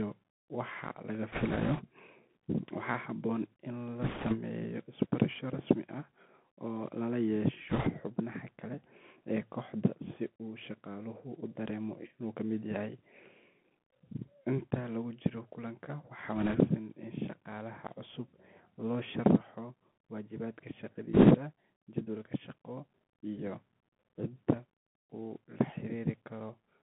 waxa laga filayo. Waxaa habboon in la sameeyo isbarasho rasmi ah oo lala yeesho xubnaha kale ee kooxda si uu shaqaaluhu u dareemo inuu ka mid yahay. Inta lagu jiro kulanka, waxaa wanaagsan in shaqaalaha cusub loo sharaxo waajibaadka shaqadiisa, jadwalka shaqo, iyo cidda uu la xariiri karo